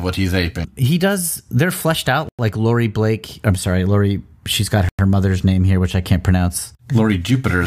what he's aping. He does. They're fleshed out like Laurie Blake. I'm sorry, Laurie. She's got her mother's name here, which I can't pronounce. Laurie Jupiter